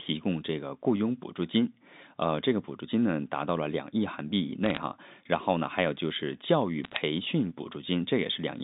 提供这个雇佣补助金，呃，这个补助金呢达到了两亿韩币以内哈。然后呢，还有就是教育培训补助金，这也是两亿